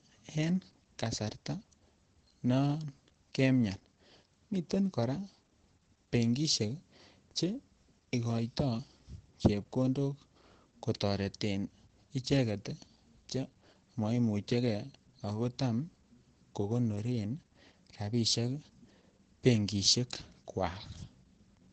en kasarta non kemian. Miten koraa benkishek che igoito chepkondok ko toreten ichek che maimuche gee ako tam kogonoren rabishek benkishekwak